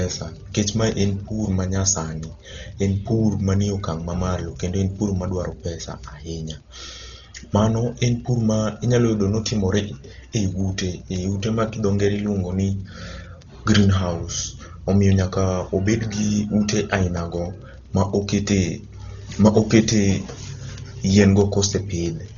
pesa, nikech ma en pur manyasani, en pur manie okang' mamalo. Kendo en pur madwaro pesa ahinya. Mano en pur ma inyalo yudo ni otimore ei ute, eiute ma dho ngere luongo ni green house. Omiyo nyaka obed gi ute ainago ma okete maokete yien go kosepidh.